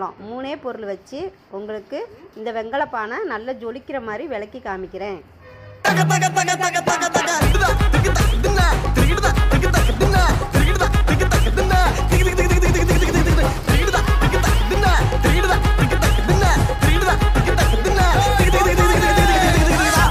மூணே பொருள் வச்சு உங்களுக்கு இந்த வெங்கல பானை நல்லா ஜொலிக்கிற மாதிரி விளக்கி காமிக்கிறேன்